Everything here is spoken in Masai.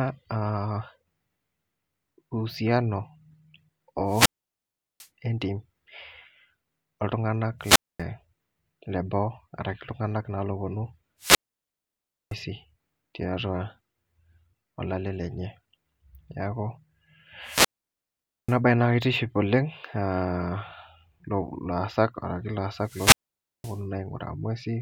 ah uhusiano entim oltung'anak leboo arashu iltung'anak naa loponu ing'uesin tiatua olale lenye. Neeku enabae na kitiship oleng laasak aing'uraa ng'uesi